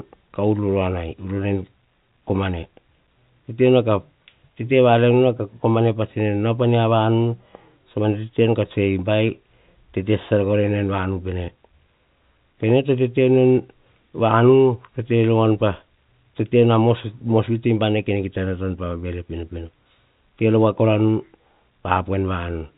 ka ururua en komane. Tete varae nu nao ka kokomanai, pa tsene nao pa ma vanu. Sovane tete nu ka tsoe bai, tete sasa korai nu en vanu pene. Pene to tete nu en vanu, tete rova nu. To tena mos to imbi ane, kene kita nata nu pa vere pinopino. Terova kora nu pa apo en vanu.